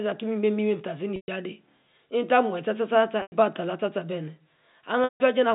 aki, imimem, efa-zi ne-ija-de, eta. a wu, meryi tsa-tsa, ebi ta lag tsa-tsa bene, aheem, ajua-jie